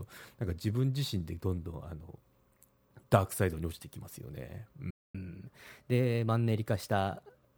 なんか自分自身でどんどんあのダークサイドに落ちてきますよね。うん、で、マンネリ化した